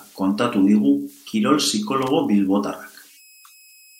kontatu digu kirol psikologo bilbotarrak.